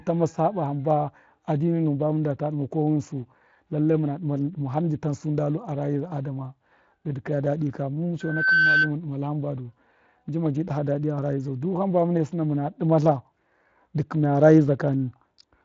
tame saba hamba addini nuwun ko ghinsu lallai muna dṫma tlṫn dṫmau har nji tan su nda lu a rayiza adama dṫ dṫkaya dadi ka mun chonakṫn muma lu mun dṫma tla hamba du nji ma bi daha pṫyata chan zau do hamba mune sina muna dṫmatla dṫ kimaye rayi za kani